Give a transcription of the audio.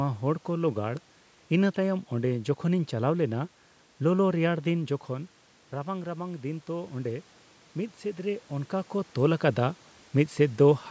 ᱟᱭᱢᱟᱦᱚᱲ ᱠᱚ ᱞᱚᱜᱟᱲ ᱾ ᱤᱱᱟᱹᱛᱟᱭᱚᱢ ᱚᱸᱰᱮ ᱡᱚᱠᱷᱚᱱᱤᱧ ᱪᱟᱞᱟᱣ ᱞᱮᱱᱟ ᱞᱚᱞᱚ ᱨᱮᱭᱟᱲᱫᱤᱱ ᱡᱚᱠᱷᱚᱱ ᱨᱟᱵᱟᱝ ᱨᱟᱵᱟᱝᱫᱤᱱ ᱛᱚ ᱚᱸᱰᱮ ᱢᱤᱫᱥᱮᱫ ᱨᱮ ᱚᱱᱠᱟ ᱠᱚ ᱛᱚᱞ ᱟᱠᱟᱫᱟ ᱢᱤᱫᱥᱮᱫ ᱫᱚ